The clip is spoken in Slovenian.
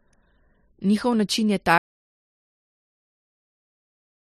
Njihov način je tak,